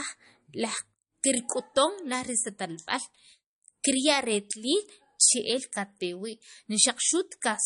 laj kirk'uton laj satalb'aal kirya' retiliil che'el katpe wii' xaq xu't